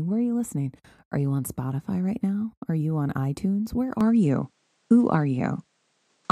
Where are you listening? Are you on Spotify right now? Are you on iTunes? Where are you? Who are you?